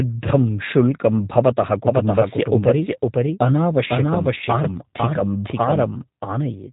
वृद्धं शुल्कं भवतः कुटुम्बस्य उपरि अनावश्यकं आर्थिकं भारम् आनयेत्।